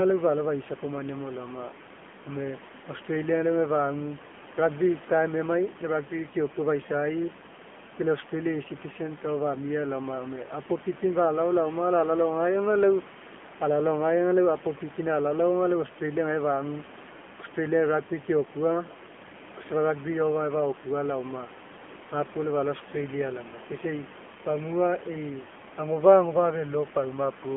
lau falao faisa paumaniamo laoma, gome australia lau gae fagu rugby keopua faisa ke lau australia e'i citizen ao famia laoma gapuo apple picking falao laoma aga lau alalao gae aga lau alalao gae age lau apple picking alalao aga lau australia gae fa'agu australia rugby keopua lau safa aga lau safa rugby agao gae faopua laoma. Gapuo lau falao australia laoma me isa e'i pagua e'i agofa'a felo pauma puo